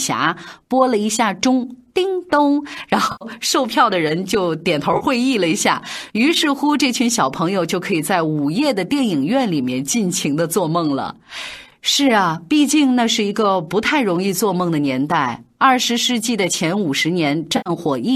霞拨了一下钟。叮咚，然后售票的人就点头会意了一下，于是乎这群小朋友就可以在午夜的电影院里面尽情的做梦了。是啊，毕竟那是一个不太容易做梦的年代。二十世纪的前五十年，战火一